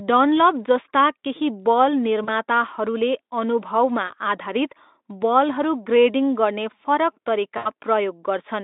Dunlop जस्ता केही ball निर्माताहरूले अनुभवमा आधारित बलहरू ग्रेडिङ गर्ने फरक तरिका प्रयोग गर्छन्।